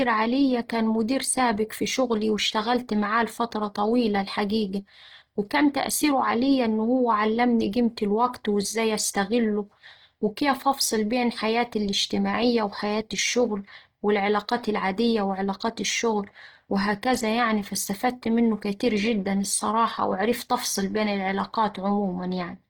عليا كان مدير سابق في شغلي واشتغلت معاه لفترة طويلة الحقيقة، وكان تأثيره عليا إن هو علمني قيمة الوقت وإزاي استغله وكيف أفصل بين حياتي الاجتماعية وحياة الشغل والعلاقات العادية وعلاقات الشغل وهكذا يعني فاستفدت منه كتير جدا الصراحة وعرفت أفصل بين العلاقات عموما يعني.